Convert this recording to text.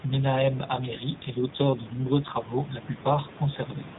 Menahem HaMeïri est l'auteur de nombreux travaux, la plupart conservés.